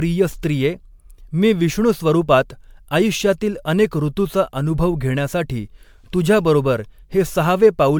प्रिय स्त्रिये, मी विष्णुस्वरूपात, आयुष्यातील अनेक ऋतूचा अनुभव घेण्यासाठी तुझ्याबरोबर हे सहावे पाऊल